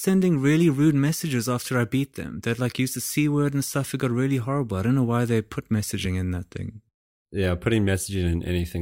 sending really rude messages after I beat them. They'd like used the c word and stuff. It got really horrible. I don't know why they put messaging in that thing. Yeah, putting messaging in anything